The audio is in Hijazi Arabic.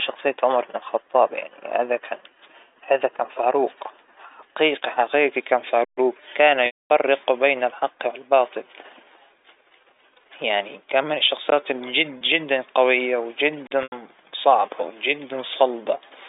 فى نوابغ وأشخاص الواحد يعجب فيهم، ما فينى أحصر إعجابى بشخصية تاريخية واحدة لأ، لكن إحكيلى إيش عجبك بال م فال- فى مجال العلم، اش عجبك بمجال الفن، اش عجبك، كل مجال وفى الشخصيات البارزة، اللى مرة تعجبنى،